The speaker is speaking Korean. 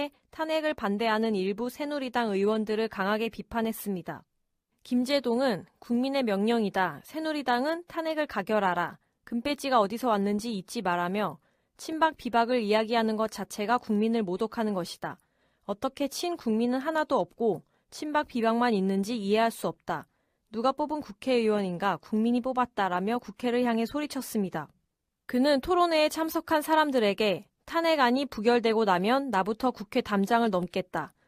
탄핵을 반대하는 일부 새누리당 의원들을 강하게 비판했습니다. 김재동은 국민의 명령이다. 새누리당은 탄핵을 가결하라. 금배지가 어디서 왔는지 잊지 말라며 친박 비박을 이야기하는 것 자체가 국민을 모독하는 것이다. 어떻게 친국민은 하나도 없고 친박 비박만 있는지 이해할 수 없다. 누가 뽑은 국회의원인가 국민이 뽑았다라며 국회를 향해 소리쳤습니다. 그는 토론회에 참석한 사람들에게 탄핵안이 부결되고 나면 나부터 국회 담장을 넘겠다.